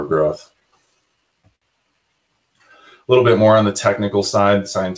growth little bit more on the technical side,